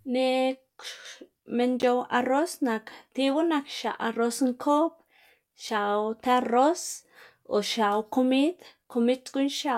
neꞌg minn c̲h̲ow arroz nak tibu nak xiaꞌ arroz nkob, xiaꞌwu te arroz o xiaꞌwu komid, komid guꞌn xiaꞌwu